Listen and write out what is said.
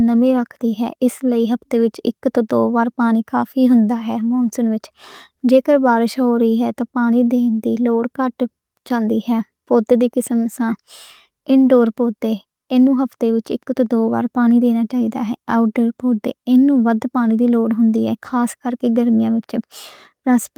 نمی رکھدی ہے، اس لئی ہفتے وچ ایک توں دو وار پانی کافی ہوندا ہے۔ جے بارش ہو رہی ہے تے پانی دینے دی لوڑ کٹ جاندی ہے۔ گھر اندر پودیاں نوں ہفتے وچ ایک توں دو وار پانی دینا چاہیدا ہے۔ تے کجھ پودیاں نوں وادھ پانی وی لوڑ ہوندی ہے۔ خاص کرکے گرمیاں وچ پلاسٹک